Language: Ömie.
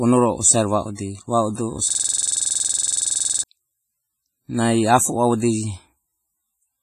osare va odeje. Osare nahi apo uavodeje